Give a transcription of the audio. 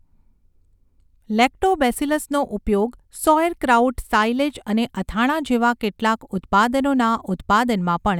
લેક્ટોબેસિલસનો ઉપયોગ sauerkraut silage અને અથાણાં જેવા કેટલાક ઉત્પાદનોના ઉત્પાદનમાં